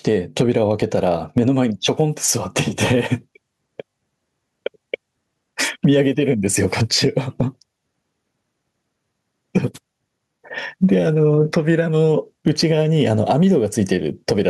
て扉を開けたら、目の前にちょこんって座っていて 見上げてるんですよ、こっちを。で、あの、扉の内側に、あの、網戸がついている扉